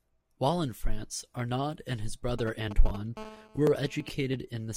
While in France, Arnaud and his brother, Antoine, were educated in the